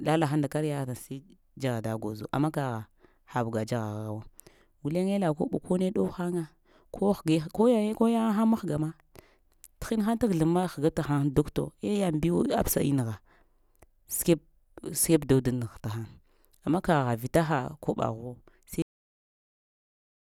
lalahən nda kariya dzagha da gwozo, amma kagha ha bəga dzaghaghuwo guleŋe la koɓo kone ɗow haŋa ko hege ko yaŋe-yaya həŋ mahgema tə hin haŋ tə ghəzləy ma həgapta həŋ dokto eh yayɓiwo apəsa i-nəgha, səkweb səkweb dakta da nəgh tahən, amma kagha vita ha koɓaghu sai